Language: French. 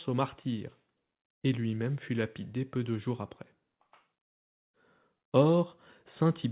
aux martyrs. Et lui-même fut lapidé peu de jours après. Or, saint